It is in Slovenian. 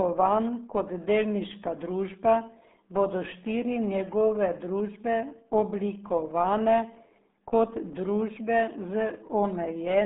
oblikovan kot delniška družba, bodo štiri njegove družbe oblikovane kot družbe z omejeno